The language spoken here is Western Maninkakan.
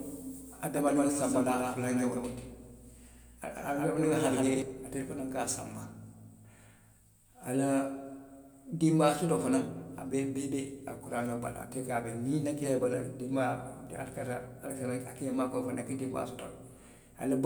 adamadiŋo sanbalaa fulanjaŋo ti. adamadiŋo harijee ate le fanaŋ ka sanba. A la dinbaa soto fanaŋ, a be, a bee be alikuraanoo bala. ate le ka a ke. Niŋ i naki ta a bala, a jamaa, ala talla, ala ka i maakoyi wo fanaa la le, i ye kuo kuu ke i be a soto la le;a ka